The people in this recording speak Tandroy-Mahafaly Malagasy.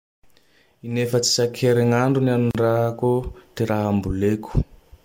In'efatse isak herign'andro ny anondrahako ty raha amboleko.